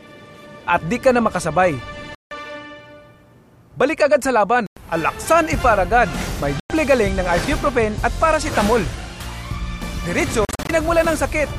at di ka na makasabay. Balik agad sa laban, alaksan iparagad. May doble galing ng ibuprofen at paracetamol. Diretso sa pinagmula ng sakit.